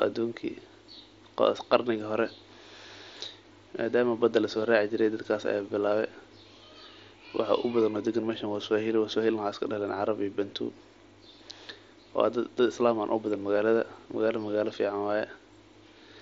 adunki oo qarni hore madama baada lasoraci jire dadkaas aya bilawe. Waxa ubadhan meshan waa maswahili waxa iskadaleen carab iyo bantu. Waa daad islaam baa ubadhan magala magala fican waye